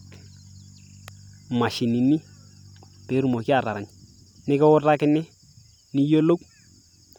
imashinini petumoki atarany nikiwutakini niyiolou